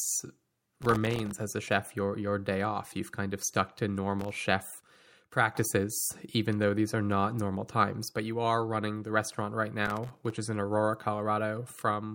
remains as a chef your your day off. You've kind of stuck to normal chef practices, even though these are not normal times. But you are running the restaurant right now, which is in Aurora, Colorado, from